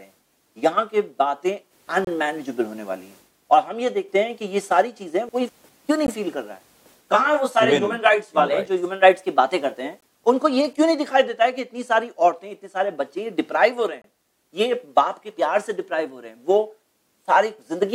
हैं यहाँ के बातें अनमैनेजेबल होने वाली हैं और हम ये देखते हैं कि ये सारी चीज़ें कोई क्यों नहीं फील कर रहा है कहाँ वो सारे ह्यूमन राइट्स वाले जो ह्यूमन राइट्स की बातें करते हैं उनको ये क्यों नहीं दिखाई देता है कि इतनी सारी औरतें इतने सारे बच्चे ये डिप्राइव हो रहे हैं ये बाप के प्यार से डिप्राइव हो रहे हैं वो सारी जिंदगी